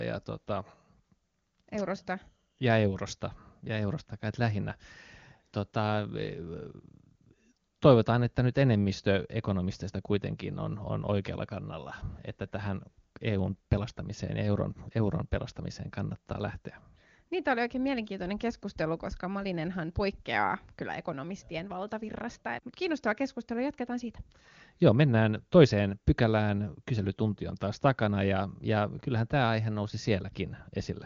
ja tota, eurosta. Ja eurosta. Ja eurosta kai lähinnä. Tota, e, toivotaan, että nyt enemmistö ekonomisteista kuitenkin on, on oikealla kannalla, että tähän EUn pelastamiseen ja euron, euron pelastamiseen kannattaa lähteä. Niin, tämä oli oikein mielenkiintoinen keskustelu, koska Malinenhan poikkeaa kyllä ekonomistien valtavirrasta. mutta kiinnostava keskustelu, jatketaan siitä. Joo, mennään toiseen pykälään. Kyselytunti on taas takana ja, ja kyllähän tämä aihe nousi sielläkin esille.